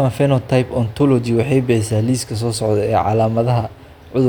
Phenotype Ontology waxay bixisaa liiska soo socda ee calaamadaha iyo calaamadaha cudurka Oculoectodermal